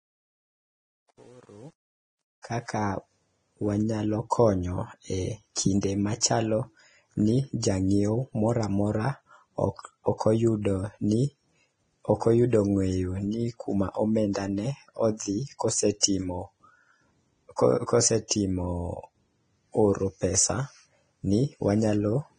Koro kaka wanyalo konyo e kinde machalo ni janyiewo moramora ok oko yudo ni okoyudo ng'eyo ni kuma omenda ne odhi kosetimo ko kosetimo oro pesa ni wanyalo